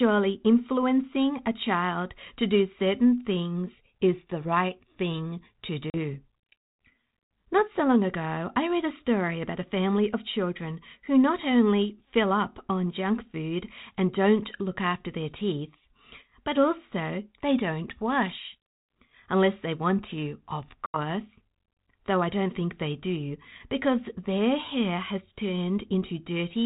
Surely influencing a child to do certain things is the right thing to do. Not so long ago, I read a story about a family of children who not only fill up on junk food and don't look after their teeth, but also they don't wash. Unless they want to, of course though I don't think they do, because their hair has turned into dirty,